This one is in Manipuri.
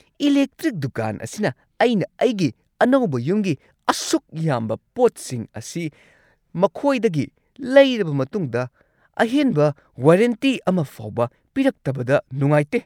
ꯏꯂꯦꯛꯇ꯭ꯔꯤꯛ ꯗꯨꯀꯥꯟ ꯑꯁꯤꯅ ꯑꯩꯅ ꯑꯩꯒꯤ ꯑꯅꯧꯕ ꯌꯨꯝꯒꯤ ꯑꯁꯨꯛ ꯌꯥꯝꯕ ꯄꯣꯠꯁꯤꯡ ꯑꯁꯤ ꯃꯈꯣꯢꯗꯒꯤ ꯂꯩꯔꯕ ꯃꯇꯨꯡꯗ ꯑꯍꯦꯟꯕ ꯋꯥꯔꯦꯟꯇꯤ ꯑꯃ ꯐꯥꯎꯕ ꯄꯤꯔꯛꯇꯕꯗ ꯅꯨꯉꯥꯢꯇꯦ꯫